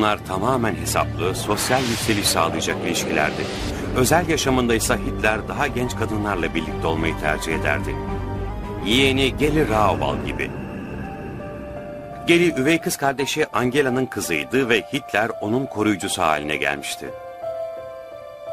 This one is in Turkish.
bunlar tamamen hesaplı, sosyal yükseliş sağlayacak ilişkilerdi. Özel yaşamında ise Hitler daha genç kadınlarla birlikte olmayı tercih ederdi. Yeğeni Geli Raoval gibi. Geli üvey kız kardeşi Angela'nın kızıydı ve Hitler onun koruyucusu haline gelmişti.